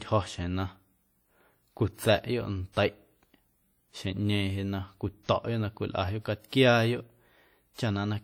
xjeⁿ na cwitsa̱ꞌyoꞌ ndeiꞌ xjeⁿꞌñeeⁿ jeꞌ na cwito̱ꞌyoꞌ na cwilꞌayoꞌ catquiaayoꞌ chaꞌ na